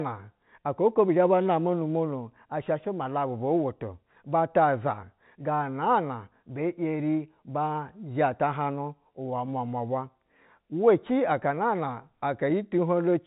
aka ɛko bi zhɛ ba nama ni munɛ asha shɛ modabu bo woto bata aza ganaa na ye yeri ba yaga hwana uwɛ mwamwa bwa uwa ci aka naana iyi tu hoŋjo